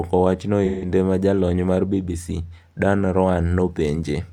wachno kinde ma jalony mar BBC, Dan Roan, nopenje.